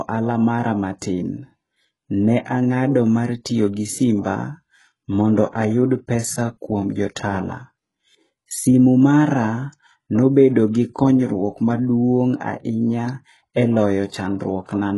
ohala mara matin, ne ang'ado mar tiyo gi simba mondo ayud pesa kuom jo tala, simo maraa ne obedo gi konyruok maduong' ahinya e loyo chandruok na